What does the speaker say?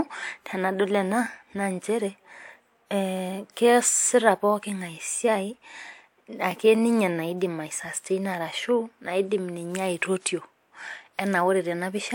tenadol ena naa nchere keesita pooki ng'ae esiai ake ninye naidim ai sustain ashu naidim ninye aitotio. anaa ore tene pisha